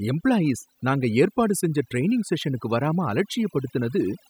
employees நாங்க ஏற்பாடு செஞ்ச ட்ரெயினிங் செஷனுக்கு வராம அலட்சியப்படுதினது